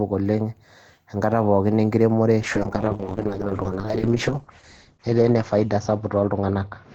oleng enkata pookin nagira iltungank airemisho netaa faida sapuk oleng tooltunganak.